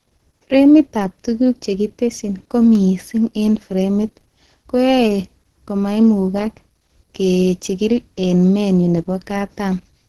Fremitab tuguk chekitesyii koo mising eng fremit, koyoe komaimukak kegil eng menu nebo katam